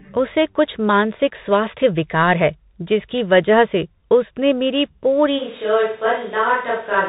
उसे कुछ मानसिक स्वास्थ्य विकार है जिसकी वजह से उसने मेरी पूरी शर्ट पर लार टपका